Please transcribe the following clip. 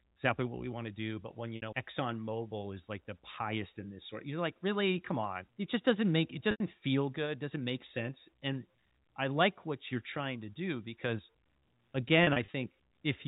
exactly what we want to do. But when you know Exxon Mobil is like the highest in this sort, you're like, really? Come on. It just doesn't make it doesn't feel good, doesn't make sense. And I like what you're trying to do because again, I think if